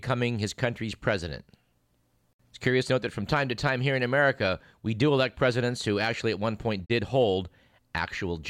becoming his country's president. It's curious to note that from time to time here in America, we do elect presidents who actually at one point did hold actual